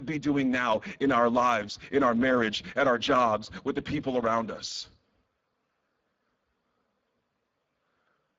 be doing now in our lives, in our marriage, at our jobs, with the people around us.